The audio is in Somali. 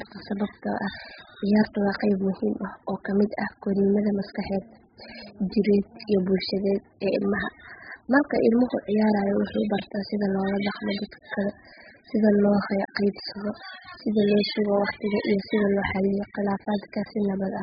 sababtoo ah ciyaartu waa qeyb muhiim ah oo ka mid ah korriimada maskaxeed, jireed iyo bulsheed ee ilmaha. Marka ilmuhu ciyaarayo wuxuu bartaa sida loola dhaqmo dadka kale, sida loo qaybsado, sida loo sugo waqtiga, iyo sida loo xalliyo khilaafaadka si nabad